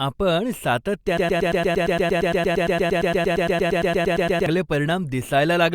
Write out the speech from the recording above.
आपण सातत्यानं चांगले परिणाम दिसायला लागलेत